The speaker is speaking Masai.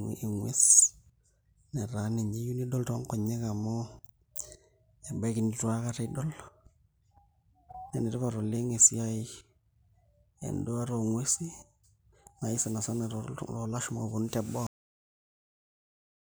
engues netaa ninye iyieu nidol toonkonyek amu ebaiki nitu aikata idol, enetipat oleng' esiai enduata oonguesi naai sana sana toolashumba ooponu teboo